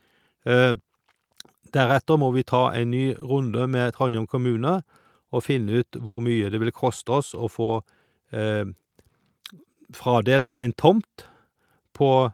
Deretter må vi ta ei ny runde med Trondhjem kommune, og finne ut hvor mye det vil koste oss å få fradelt en tomt på